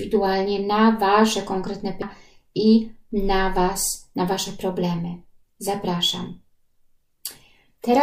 indywidualnie na Wasze konkretne i na Was, na Wasze problemy. Zapraszam.